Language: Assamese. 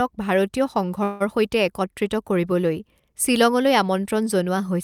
ভাৰতীয় সংঘৰ সৈতে একত্ৰিত কৰিবলৈ শ্বিলঙলৈ আমন্ত্ৰণ জনোৱা